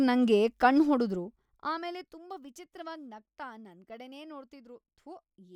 ನಂಗೆ ಕಣ್ಣ್ ಹೊಡುದ್ರು, ಆಮೇಲೆ ತುಂಬಾ ವಿಚಿತ್ರವಾಗಿ ನಗ್ತಾ ನನ್ಕಡೆನೇ ನೋಡ್ತಿದ್ರು.. ಥು,